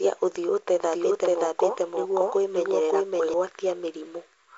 ũthio ũtethambĩtie moko nĩgũo kwĩmenyerera kwĩgwatia mĩrimũ.